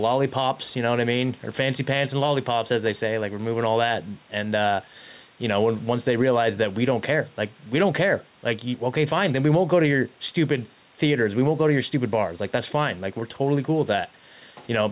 lollipops you know what i mean or fancy pants and lollipops as they say like removing all that and, and uh you know when, once they realize that we don't care like we don't care like you, okay fine then we won't go to your stupid theaters we won't go to your stupid bars like that's fine like we're totally cool with that you know